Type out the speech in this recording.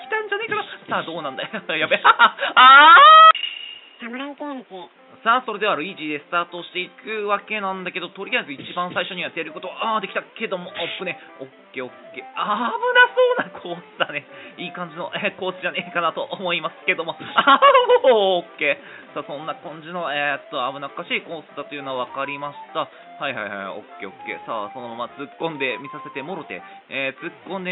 来たんじゃねえかな。さあ、どうなんだよ。やべ。あーサムライゲームズ。さあ、それではルイージでスタートしていくわけなんだけど、とりあえず一番最初にやってること、ああ、できたけども、オっプね、オッケーオッケー。あ危なそうなコースだね。いい感じの、えコースじゃねえかなと思いますけども、ああ、もうオッケー。さあ、そんな感じの、えー、っと、危なっかしいコースだというのは分かりました。はいはいはい、オッケーオッケー。さあ、そのまま突っ込んで見させてもろて、えー、突っ込んで